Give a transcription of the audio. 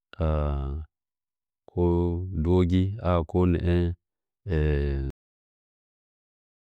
taa ko ndɨwogi are ko nə'ə